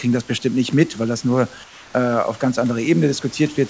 kriegen das bestimmt nicht mit, weil das nur äh, auf ganz andere Ebene diskutiert wird,